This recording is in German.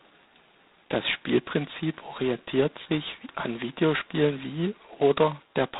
Das Spielprinzip orientiert sich an Videospielen wie oder Der